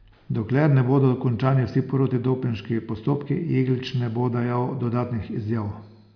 Dokler ne bodo končani vsi protidopinški postopki, Jeglič ne bo dajal dodatnih izjav.